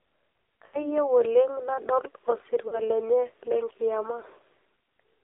Kayieu oleng' nadol osirua lenye lenkiyama.